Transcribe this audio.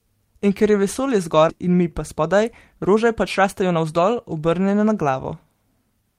In ker je vesolje zgoraj, in mi pa spodaj, rože pač rastejo navzdol, obrnjene na glavo.